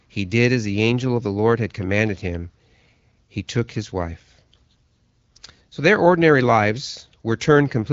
he did as the angel of the Lord had commanded him. He took his wife. So their ordinary lives were turned completely